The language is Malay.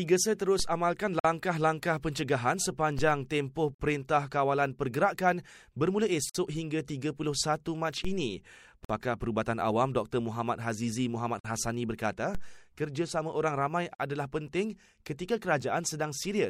digesa terus amalkan langkah-langkah pencegahan sepanjang tempoh Perintah Kawalan Pergerakan bermula esok hingga 31 Mac ini. Pakar Perubatan Awam Dr. Muhammad Hazizi Muhammad Hassani berkata, kerjasama orang ramai adalah penting ketika kerajaan sedang serius